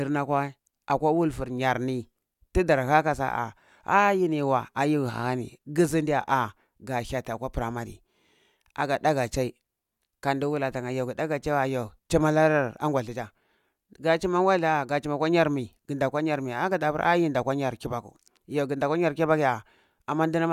ni akwa wulfur nyar ni tidar ha kasa, ah yini yiwəi hani gi zindi ya ah ga hyati akwa pramari aga daga chai akwa pramari aga daga chai kandi wula tinnye yo gi daga chai wa yo chima lar angwaldu ɗa ga chuma wada ga chuma kwa nyar mi? Ginda kwa nyar mi? Gada pur a yindi akwa nyar kibaku yo ginda pur nyar kibaku ya amma ndimam